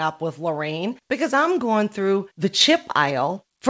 up with Lorraine because I'm going through the chip aisle for about